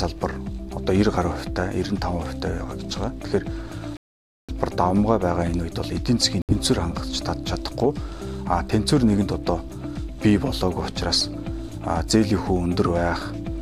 салбар одоо 90 гаруй хувьтай 95 хувьтай байгаа гэж байгаа. Тэгэхээр салбар давмгай байгаа энэ үед бол эдийн засгийн тэнцвэр хангахч тат чадахгүй а тэнцвэр нэгэнд одоо бий болоогүй учраас зээлийн хүү өндөр байх